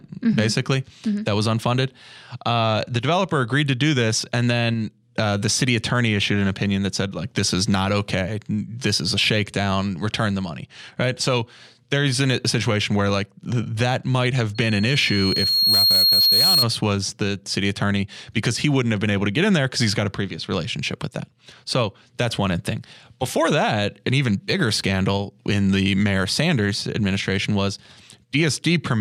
mm-hmm. basically mm-hmm. that was unfunded. Uh, the developer agreed to do this, and then uh, the city attorney issued an opinion that said like this is not okay, this is a shakedown, return the money, right? So there's an, a situation where like th- that might have been an issue if Rafael Castellanos was the city attorney because he wouldn't have been able to get in there because he's got a previous relationship with that. So that's one thing. Before that, an even bigger scandal in the Mayor Sanders administration was DSD